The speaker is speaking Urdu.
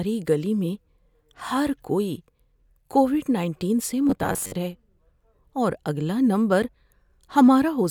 گلی میں ہر کوئی کووڈ نائنٹین سے متاثر ہے اور اگلا نمبر ہمارا ہو